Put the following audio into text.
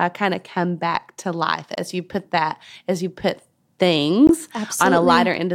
uh, kind of come back to life as you put that as you put things Absolutely. on a lighter end